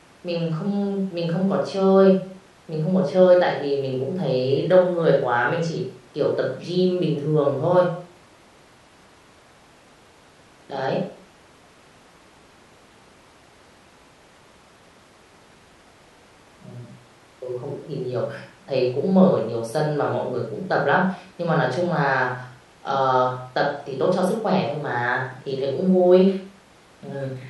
mình không mình không có chơi. Mình không có chơi tại vì mình cũng thấy đông người quá, mình chỉ kiểu tập gym bình thường thôi. Đấy. Ừ, ừ, không biết thì nhiều. Thấy cũng mở nhiều sân mà mọi người cũng tập lắm. Nhưng mà nói chung là ờ, tập thì tốt cho sức khỏe thôi mà thì thấy cũng vui. Ừ.